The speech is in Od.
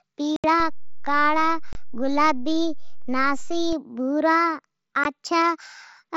، پیڑا، کاڑا، ، گلابی، ناسی، بھورا ، آچھا،